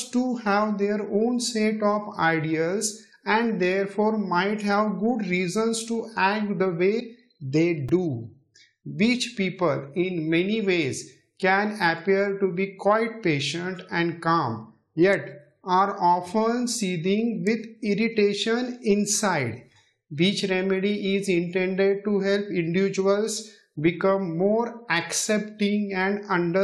too have their own set of ideas and therefore might have good reasons to act the way they do. Beech people, in many ways, can appear to be quite patient and calm, yet are often seething with irritation inside beech remedy is intended to help individuals become more accepting and